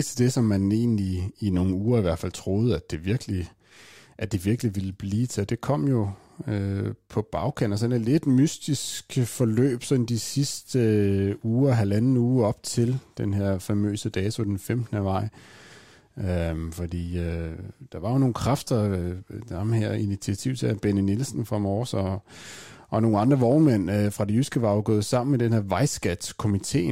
til det, som man egentlig i nogle uger i hvert fald troede, at det virkelig, at det virkelig ville blive til. Det kom jo øh, på bagkant, og sådan et lidt mystisk forløb sådan de sidste øh, uger, halvanden uge op til den her famøse dato den 15. maj. Øhm, fordi øh, der var jo nogle kræfter, øh, der her at Benny Nielsen fra Mors og, og nogle andre vognmænd øh, fra det jyske var jo gået sammen med den her vejskatskomiteen,